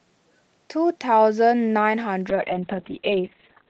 two thousand nine hundred and thirty eighth